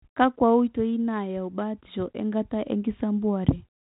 kakwa oitoi nayau batisho enkata enkisampuare